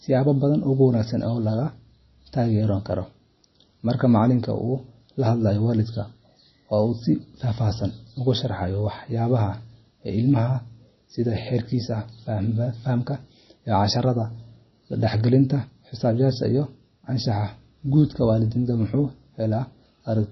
siyaabaha ugu wanaagsan ee lagu taageeri karo. Marka macallinka uu la hadlo waalidka oo uu si faahfaahsan ugu sharxo waxqabadka ilmaha sida heerkiisa fahamka casharrada, la dhaqanka saaxiibbadiis, iyo anshaxa guud waalidka wuxuu helaa aragti